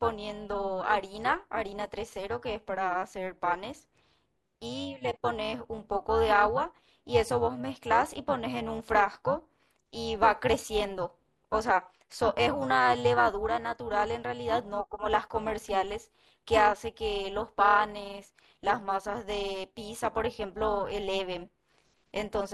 poniendo harina, harina tres cero, que es para hacer panes y le pones un poco de agua y eso vos mezclas y pones en un frasco y va creciendo. O sea, so- es una levadura natural en realidad, no como las comerciales que hace que los panes, las masas de pizza, por ejemplo, eleven. Entonces,